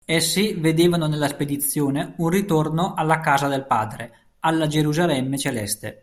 Essi vedevano nella spedizione un ritorno alla Casa del Padre, alla Gerusalemme Celeste.